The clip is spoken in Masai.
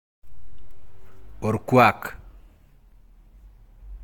Orkuak.